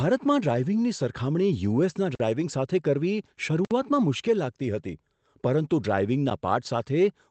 ભારતમાં ડ્રાઇવિંગની સરખામણી યુ.એસ.ના ડ્રાઇવિંગ સાથે કરવી શરૂઆતમાં મુશ્કેલ લાગતી હતી, પરંતુ ડ્રાઇવિંગના પાઠ સાથે,